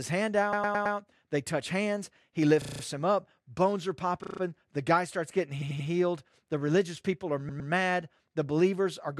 hand out. They touch hands. He lifts him up. Bones are popping. The guy starts getting healed. The religious people are mad. The believers are